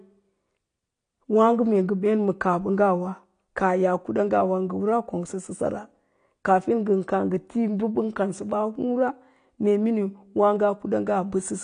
wàgo mee ngə béɗ ma kaah ɓagg aná kaah yaa kudə'ngawa ngə wəraa konsee ra, kaafin ngən káá ngə ti bə bən kansə ba a húura, mee miniu wáágo a kuda ngaa bəsasə